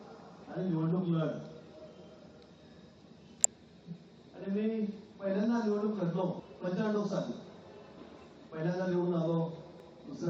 आणि निवडणूक लढ मी पहिल्यांदा निवडणूक लढलो पंच्याण्णव साली पहिल्यांदा निवडून आलो दुसऱ्यांदा